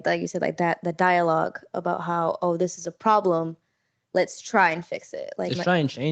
like you said, like that the dialogue about how oh this is a problem, let's try and fix it. Like let's my, try and change